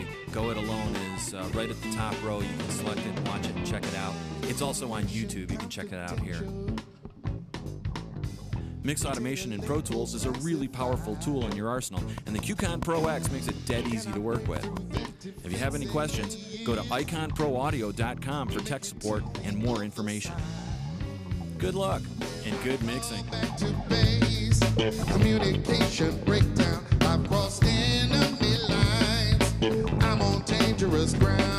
Go It Alone is uh, right at the top row. You can select it, watch it, and check it out. It's also on YouTube. You can check it out here. Mix Automation in Pro Tools is a really powerful tool in your arsenal, and the QCon Pro X makes it dead easy to work with. If you have any questions, go to iconproaudio.com for tech support and more information. Good luck! and good mixing. Back to base, communication breakdown. I've crossed enemy lines. I'm on dangerous ground.